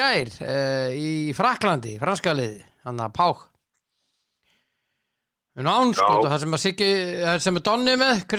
gær e, í Fraklandi, franska liði, hann að Pák en ánskóta það sem að Siggi, það sem að Donni með